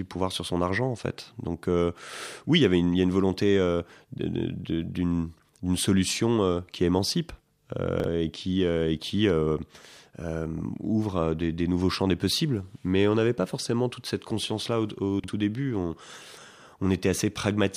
pouvoir sur son argent, en fait. Donc, oui, il y avait une, y a une volonté d'une d'une solution euh, qui émancipe euh, et qui, euh, qui ouvre des, nouveaux champs des possibles. Mais on n'avait pas forcément toute cette conscience-là au, au, tout début. On, on était assez pragmatique